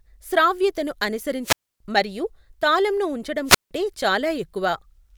శ్రావ్యతను అనుసరించడం మరియు తాళంను ఉంచడం కంటే చాలా ఎక్కువ.